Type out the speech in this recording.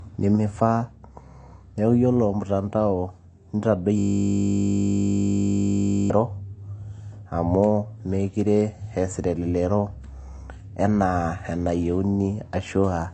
nemifaa neeku yiolo mtandao nitadoyie amu mekire eesita elelero enaa enayieuni ashua